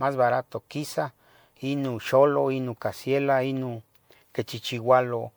mas barato quisa ino xuloh ino casviela, ino quichciualo